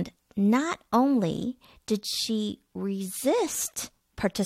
not only did she resist